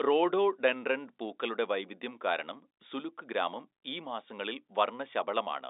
Rhododendron പൂക്കളുടെ വൈവിധ്യം കാരണം സുലുക് ഗ്രാമം ഈ മാസങ്ങളിൽ വർണ്ണശബളമാണ്.